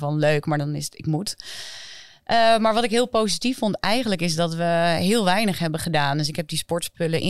van leuk, maar dan is het ik moet. maar wat ik heel positief vond eigenlijk is dat we heel weinig hebben gedaan. Dus ik heb die sportspullen